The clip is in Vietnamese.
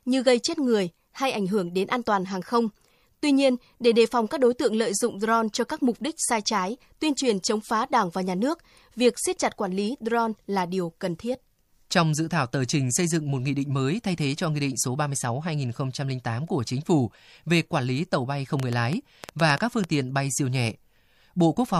như gây chết người hay ảnh hưởng đến an toàn hàng không. Tuy nhiên, để đề phòng các đối tượng lợi dụng drone cho các mục đích sai trái, tuyên truyền chống phá Đảng và nhà nước, việc siết chặt quản lý drone là điều cần thiết. Trong dự thảo tờ trình xây dựng một nghị định mới thay thế cho Nghị định số 36-2008 của Chính phủ về quản lý tàu bay không người lái và các phương tiện bay siêu nhẹ, Bộ Quốc phòng